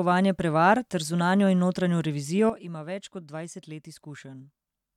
preiskovanje prevar ter zunanjo in notranjo revizijo ima več kot dvajset let izkušenj.